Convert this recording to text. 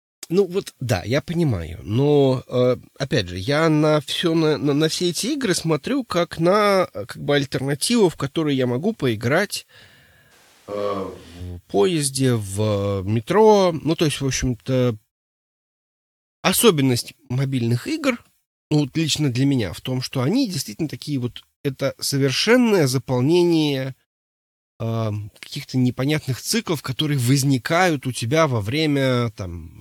Ну вот, да, я понимаю, но э, опять же, я на все на, на, на все эти игры смотрю как на как бы альтернативу, в которой я могу поиграть э, в поезде, в метро, ну то есть в общем-то особенность мобильных игр, ну вот лично для меня в том, что они действительно такие вот это совершенное заполнение э, каких-то непонятных циклов, которые возникают у тебя во время там